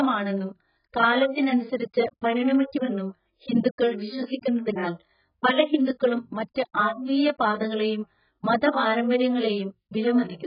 കാലത്തിനനുസരിച്ച് പരിണമിക്കുമെന്നും ഹിന്ദുക്കൾ വിശ്വസിക്കുന്നതിനാൽ പല ഹിന്ദുക്കളും മറ്റ് ആത്മീയ പാതകളെയും മതപാരമ്പര്യങ്ങളെയും വിലമതിക്കുന്നു.